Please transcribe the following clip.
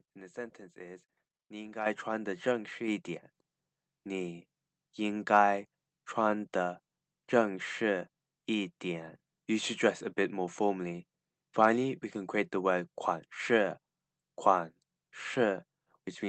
in a sentence is You should dress a bit more formally. Finally, we can create the word 款式,款式, which